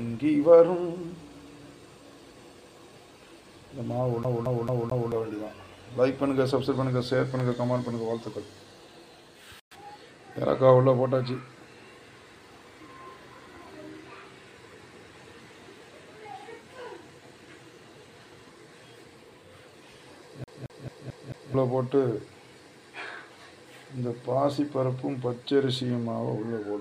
பொங்கி வரும் இந்த மாவு உள்ளே போட வேண்டியதான் லைக் பண்ணுங்கள் சப்ஸ்கிரைப் பண்ணுங்கள் ஷேர் பண்ணுங்கள் கமெண்ட் பண்ணுங்கள் வாழ்த்துக்கள் ஏலக்காய் உள்ளே போட்டாச்சு உள்ளே போட்டு இந்த பாசி பருப்பும் பச்சரிசியுமாக உள்ளே